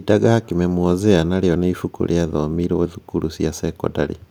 Kidagaa kimemwozea narĩo nĩ ibuku rĩathomirwo thukuru cia cekondarĩ.